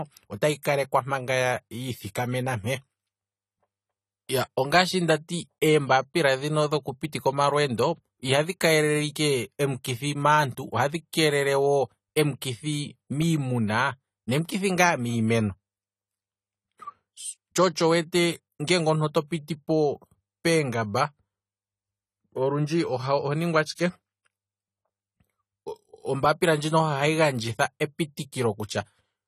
otayi kalekwa manga yiithikamena mpee, ongaashi ndati, eembapiladhino dhoku pitika omalweendo, ihadhi kelele ike omikithi maantu, ohdhi keelele wo miimuna nomikithi ngaa miimeno, tsho otsho wu wete ngenge oto piti peengamba, olundji oho ningwa tshike, ombaapila ndjino oho hahi gandjitha epitikilo kutya